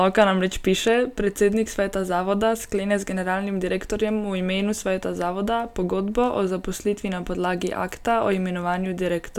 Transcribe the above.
odloka namreč piše: 'Predsednik sveta zavoda sklene z generalnim direktorjem v imenu sveta zavoda pogodbo o zaposlitvi na podlagi akta o imenovanju direktorja.